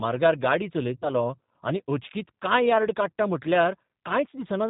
म्हामार्गार गाडी चलयतालों आनी अचकीत कांय यार्ड काडटा म्हटल्यार कांयच दिसना